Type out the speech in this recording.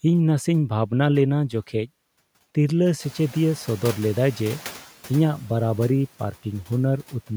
ᱤᱧ ᱱᱟᱥᱮᱧ ᱵᱷᱟᱵᱽᱱᱟ ᱞᱮᱱᱟ ᱡᱚᱠᱷᱮᱡ ᱛᱤᱨᱞᱟᱹ ᱥᱮᱪᱮᱫᱤᱭᱟᱹ ᱥᱚᱫᱚᱨ ᱞᱮᱫᱟᱭ ᱡᱮ ᱤᱧᱟᱹᱜ ᱵᱟᱨᱟᱵᱟᱨᱤ ᱯᱟᱨᱠᱤᱝ ᱦᱩᱱᱟᱹᱨ ᱩᱛᱱᱟᱹᱣ